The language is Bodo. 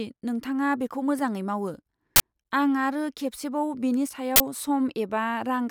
नोंथाङा बेखौ मोजाङै मावो। आं आरो खेबसेबाव बेनि सायाव सम एबा रां